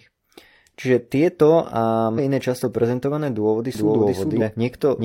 Čiže tieto a mnohé iné často prezentované dôvody sú dôvody, niekto,